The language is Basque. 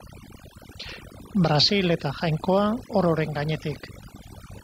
Brasil eta Jainkoa ororen gainetik.